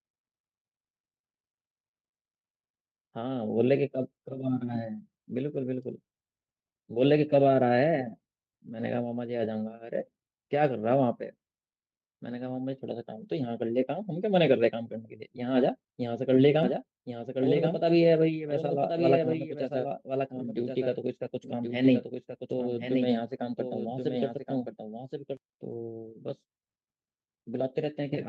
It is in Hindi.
हाँ बोले कि कब कब आ रहा है बिल्कुल बिल्कुल बोले कि कब आ रहा है मैंने कहा मामा जी आ जाऊंगा अरे क्या कर रहा है वहां पे मैंने कहा मामा जी थोड़ा सा काम तो यहाँ कर ले काम हम क्या मना कर रहे हैं काम करने के लिए यहाँ आ जा यहाँ से कर ले काम अब उनको पता भी है भाई ये वैसा ला- वाला काम है कुछ ऐसा ड्यूटी का तो कुछ का कुछ काम है नहीं तो जो मैं यहाँ से काम करता हूँ वहां से भी कर सकता हूँ तो बस बुलाते रहते हैं कि